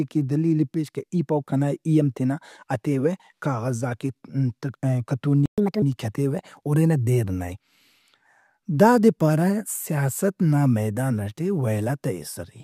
ئے دلیل ئے پیش کہ ای پاوہ کنا اے ای ہم تیناہتیوہ کاغذاک ئے ت- کت- کتھونی متونیک ئے ہتیوہ ہُرنہ دیرنا اے۔ دادے پارہ سیاست نامیدان ئٹے ویلات آ ایسری۔